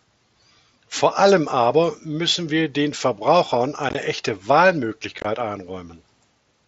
Vor allem aber müssen wir den Verbrauchern eine echte Wahlmöglichkeit einräumen.